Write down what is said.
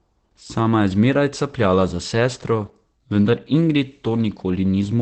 Sama je zmeraj capljala za sestro, vendar Ingrid to nikoli ni